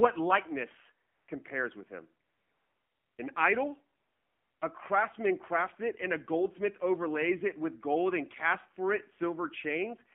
what likeness compares with him? An idol? A craftsman crafts it, and a goldsmith overlays it with gold and casts for it silver chains.